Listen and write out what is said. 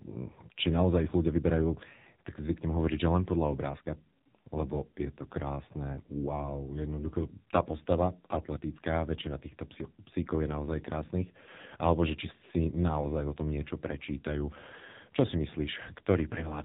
či naozaj ich ľudia vyberajú, tak zvyknem hovoriť, že len podľa obrázka lebo je to krásne, wow, jednoducho tá postava atletická, väčšina týchto psí, psíkov je naozaj krásnych, alebo že či si naozaj o tom niečo prečítajú. Čo si myslíš, ktorí prevládajú?